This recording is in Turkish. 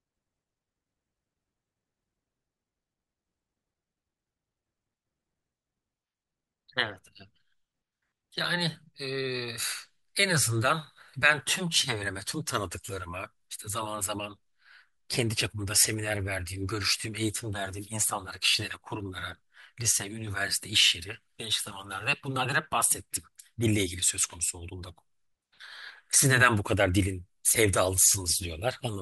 Evet. Yani eee, en azından ben tüm çevreme, tüm tanıdıklarıma, işte zaman zaman kendi çapımda seminer verdiğim, görüştüğüm, eğitim verdiğim insanlara, kişilere, kurumlara, lise, üniversite, iş yeri, değişik zamanlarda hep bunlardan hep bahsettim. Dille ilgili söz konusu olduğunda. Siz neden bu kadar dilin sevdalısınız diyorlar,